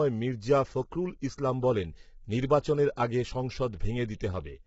মির্জা ফখরুল ইসলাম বলেন, নির্বাচনের আগে সংসদ ভেঙে দিতে হবে